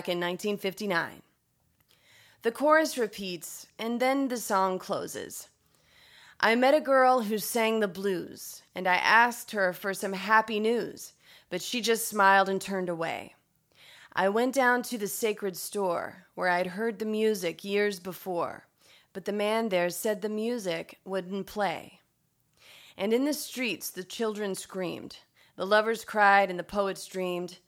in 1959. The chorus repeats, and then the song closes. I met a girl who sang the blues, and I asked her for some happy news, but she just smiled and turned away. I went down to the sacred store, where I'd heard the music years before, but the man there said the music wouldn't play. And in the streets the children screamed, the lovers cried, and the poets dreamed,